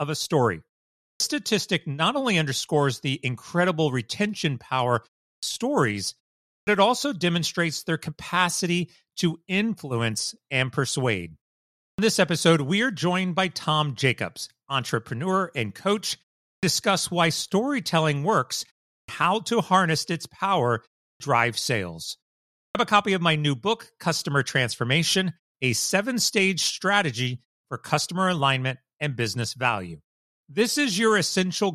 of a story. statistic not only underscores the incredible retention power stories, it also demonstrates their capacity to influence and persuade. this episode, we are joined by Tom Jackobs, entrepreneur and coach discuss why storytelling works how to harness its power drive sales. Grab a copy of my new book, Customer Transformation A Seven Stage Strategy for Customer Alignment and Business Value. This is your essential